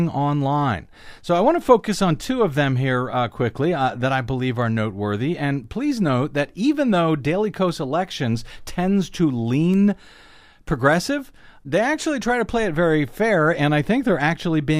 online. So I want to focus on two of them here uh, quickly uh, that I believe are noteworthy. And please note that even though Daily Kos Elections tends to lean progressive. They actually try to play it very fair, and I think they're actually being